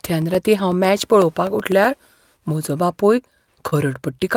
मध्यानरातीं हांव मॅच पळोवपाक उठल्यार म्हजो बापूय खरडपट्टी